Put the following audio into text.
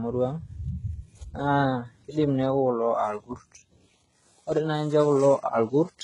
murua ang' naa idim neeku kulo aa irkurt. Ore nai kulo aa irkut